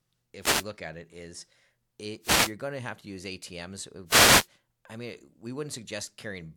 if we look at it, is if you're going to have to use ATMs, uh, because I mean, we wouldn't suggest carrying